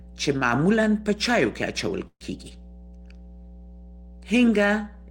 چې معمولا په چایو کې اچول کېږي. هینګه